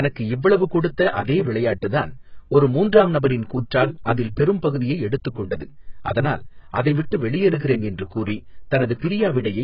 எனக்கு இவ்வளவு கொடுத்த அதே விளையாட்டுதான், ஒரு மூன்றாம் நபரின் கூற்றால் அதில் பெரும் பகுதியை எடுத்துக் கொண்டது, அதனால் அதைவிட்டு வெளியேறுகிறேன் என்று கூறி தனது பிரியாவிடையை